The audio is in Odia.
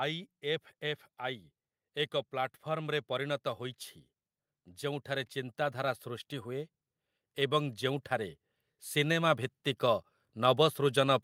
ଆଇ.ଏଫ୍‌.ଏଫ୍‌.ଆଇ. ଏକ ପ୍ଲାଟଫର୍ମରେ ପରିଣତ ହୋଇଛି ଯେଉଁଠାରେ ଚିନ୍ତାଧାରା ସୃଷ୍ଟି ହୁଏ ଏବଂ ଯେଉଁଠାରେ ସିନେମା ଭିତ୍ତିକ ନବସୃଜନ ପ୍ରଦର୍ଶିତ